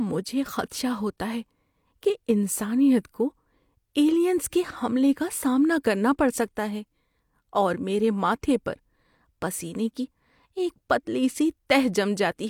مجھے خدشہ ہوتا ہے کہ انسانیت کو ایلینز کے حملے کا سامنا کرنا پڑ سکتا ہے اور میرے ماتھے پر پسینے کی ایک پتلی سی تہہ جم جاتی